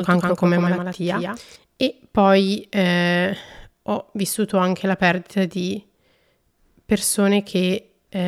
molto cancro come malattia. E poi eh, ho vissuto anche la perdita di persone che,